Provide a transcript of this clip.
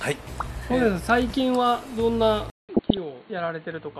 はい。そうです。最近はどんな木をやられてると